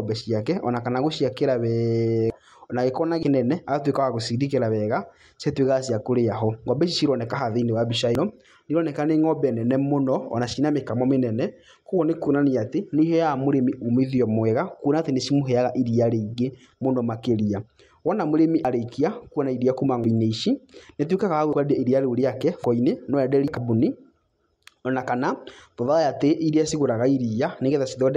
ng'ombe ciake ona kana gũciakĩra wega. Ona angĩkorwo na kĩnene agatuĩka wa gũciirigĩra wega, cigatuĩka cia kũrĩra ho. Ng'ombe ici cironeka haha thĩiniĩ wa mbica ĩno nĩ ironeka nĩ ironeka nĩ ng'ombe nene mũno ona ciĩna mĩkamo mĩnene. Koguo nĩ kuonania atĩ nĩ iheaga mũrĩmi umithio mwega kuona atĩ nĩ cimũheaga iria rĩngĩ mũno makĩrĩa. Wona mũrĩmi arĩkia kuona iria kuuma ng'ombe-inĩ ici, nĩ atuĩkaga wagũthiĩ kwendia iria rĩu rĩake thoko-inĩ. No enderie kambuni ona kana society irĩa cigũraga iria nĩgetha cithondeke